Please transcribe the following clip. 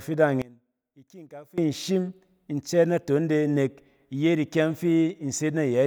bafidang yin ikyinkak fi in shim in cɛɛt naton e nek iye ikyɛng fi in se yit naton